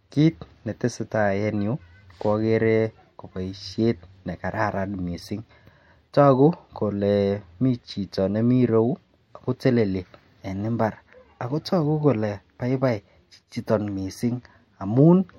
Kit netesetai en yuu ko okere ko boishet nekararan missing, toku kole mii chito nemii royuu ako teleli en imbar ako toku kole baibai chichiton missing amun